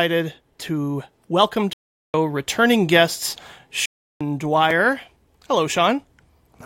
excited to welcome to show returning guests Sean Dwyer. Hello, Sean.